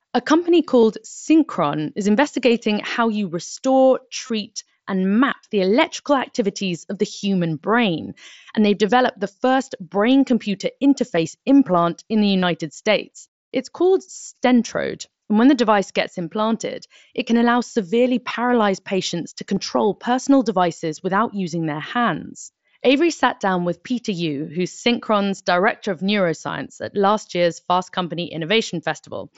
A company called Synchron is investigating how you restore, treat, and map the electrical activities of the human brain. And they've developed the first brain computer interface implant in the United States. It's called Stentrode. And when the device gets implanted, it can allow severely paralyzed patients to control personal devices without using their hands. Avery sat down with Peter Yoo, who's Synchron's Director of Neuroscience at last year's Fast Company Innovation Festival.